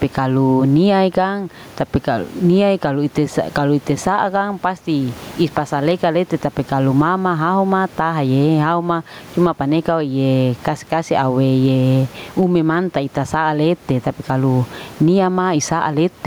niae kang tapi kalu kalu ite saa kang pasti ih pasaleka ite kalu mama haho matahaye haho ma cuma paneka oie kasi. kasi aweye ume manta ita saa lete tapi kalu nia ma saa lete